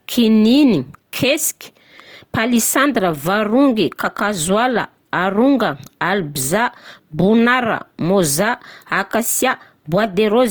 kininigny, kesiky, palissandre, varongy, kakazoala, haronga, albizà, bonara, môzà, akasia, bois de rose,